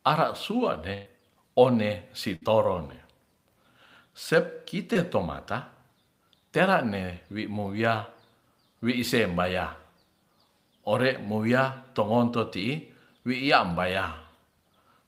arasuane one sitorone sepkite tomata tera' ne wi mowia wi isembaya ore mowiwa tongontoti'i wi iya mbaya